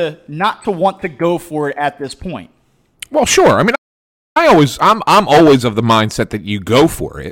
to not to want to go for it at this point. Well, sure. I mean, I always I'm I'm always of the mindset that you go for it,